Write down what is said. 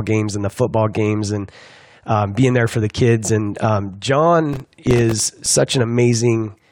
games and the football games and um, being there for the kids. And um, Jon is such an amazing